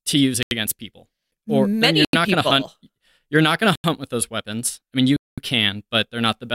to use against people. Or Many you're not going to hunt you're not going to hunt with those weapons. I mean, you can, but they're not the